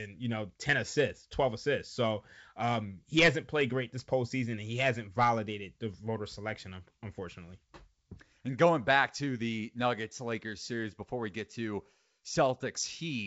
and, you know, 10 assists, 12 assists. So um, he hasn't played great this postseason and he hasn't validated the voter selection, unfortunately. And going back to the Nuggets Lakers series before we get to Celtics Heat,